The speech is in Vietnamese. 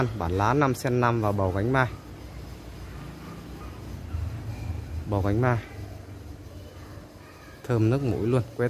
bản lá 5 sen 5 và bầu cánh mai. Bầu cánh mai. Thơm nước mũi luôn, quế